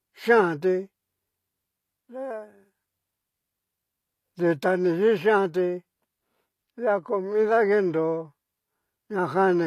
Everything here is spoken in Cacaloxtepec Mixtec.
yianti nre ditani yixanti lia comida kinro ñajan ni